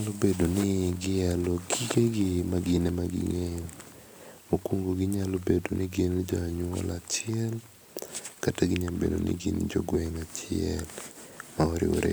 Ginyalobedoni giyalo gigegi ma gine maging'eyo. Mokuongo ginyalobedo ni gin jo anyuola achiel kata ginyabedo ni gin jogueng' achiel maoriwore